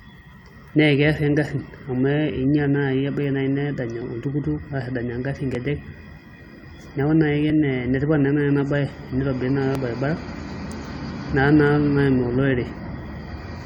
naa keerr toi ingarrin amu inyial naai ebaiki naai nedany oltukutuk arashu edany engarri nkejek neeku enetipat naa naai ena baye tenitobiri naai orbaribara naa oim olorere.